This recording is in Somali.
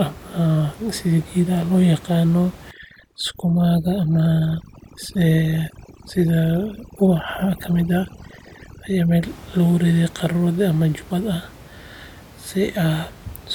ama sidhi geedha loyaqaano sakumadha ama sidha ubaxa kamiid ah aya meel lugu ridhaay qarurad ama jubaad ah si aa